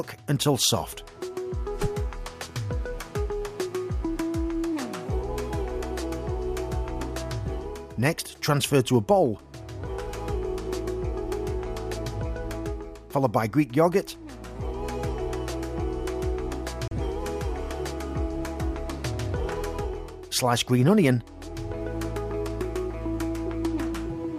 until soft. Next, transfer to a bowl, followed by Greek yoghurt, sliced green onion,